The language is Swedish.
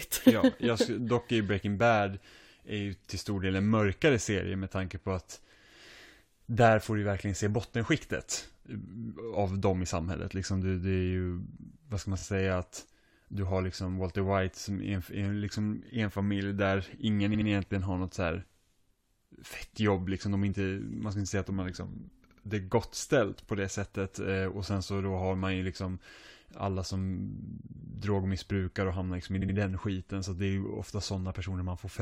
ja, jag, dock är ju Breaking Bad är ju till stor del en mörkare serie med tanke på att där får du verkligen se bottenskiktet av dem i samhället. Liksom du, det är ju, vad ska man säga, att du har liksom Walter White som en, en, liksom en familj där ingen egentligen har något så här fett jobb, liksom de inte, man ska inte säga att de har liksom det gott ställt på det sättet eh, och sen så då har man ju liksom alla som drogmissbrukar och hamnar liksom i den skiten. Så det är ju ofta sådana personer man får